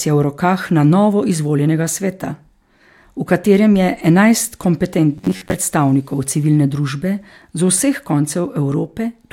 v rokah na novo izvoljenega sveta, v katerem je enajst kompetentnih predstavnikov civilne družbe z vseh koncev Evrope,